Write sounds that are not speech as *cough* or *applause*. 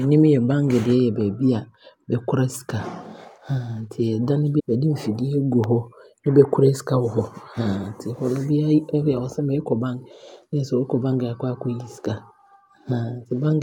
menim yɛ bank deɛ ɛyɛ baabi a yɛkora sika *hesitation* ɛyɛ dane bi bɛde mfidie aagu hɔ na bɛkora sika wɔ hɔ *hesitation* nti ɛno ne bi yɛ a ɔse meekɔ bank. Na kyerɛ sɛ ɔɔkɔ bank aakɔ askɔyi sika *hesitation* bank